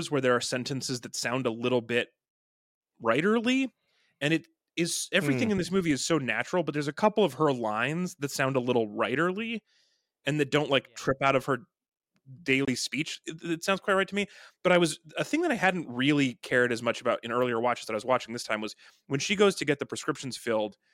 where there are sentences that sound a little bit writerly, and it is everything mm. in this movie is so natural. But there's a couple of her lines that sound a little writerly, and that don't like yeah. trip out of her daily speech. It, it, sounds quite right to me. But I was a thing that I hadn't really cared as much about in earlier watches that I was watching this time was when she goes to get the prescriptions filled